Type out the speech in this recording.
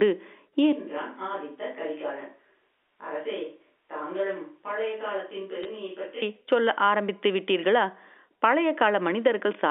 என்றான் ஆதித்த கரிகாலன் அரசே தாங்களும் பழைய காலத்தின் பெருமையை பற்றி சொல்ல ஆரம்பித்து விட்டீர்களா பழைய கால மனிதர்கள்